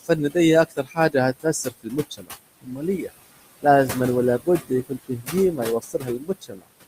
الفن دي أكتر حاجة هتأثر في المجتمع، أومال ايه، لازمان ولابد يكون فيه قيمة يوصلها للمجتمع،